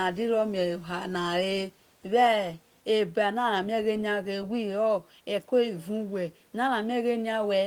Emhina-di-ri mie bho ha na e̱ bhe eba na na mhen weh ghe weh gha